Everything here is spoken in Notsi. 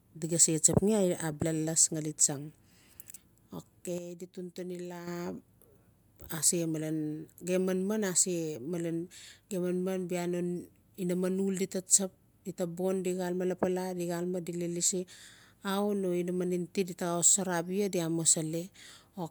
di st tsapgan abia las gali tsog okay di tun-tuni laa malen gem manman bia no inaman ud id taa tsap di taa bon di xalame lapala di xalame di laa lisi anu no inaman in ti di gaa xosara abia di amusili